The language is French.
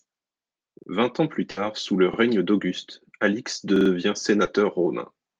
Vingt ans plus tard, sous le règne d'Auguste, Alix devient sénateur romain.